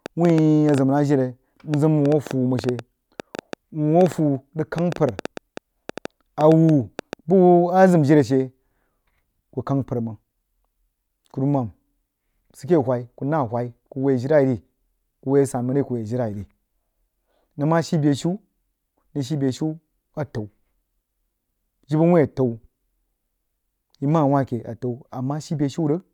Wurin a zəm nah jire nzəm wah a fuh wuh mang she uhha fuh whh rig kang npən a uhh buh wuhh a zəm jire she kub kang npər mang kunu mam sid ke whai kuh nah whai kuh nah whai kuh woi jiri ajilai kuh woi sanmang ri nwho asanmang ri nəng mah shii beshiu abəg shii beshu ata’u jibə wu’in atə’u yi mah she wahke atəu nəng mah shii beshu rig